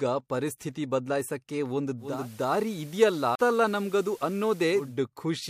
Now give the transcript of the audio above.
ಪರಿಸ್ಥಿತಿ ಬದ್ಲಾಯ್ಸಕ್ಕೆ ಒಂದ್ ದಾರಿ ಇದ್ಯಲ್ಲ, ಸಿಕ್ತಲ್ಲ ನಮ್ಗದು ಅನ್ನೋದೇ ದೊಡ್ಡ್ ಖುಷಿ,